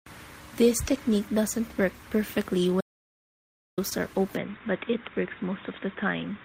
This technique doesn't work perfectly when windows are open, but it works most of the time.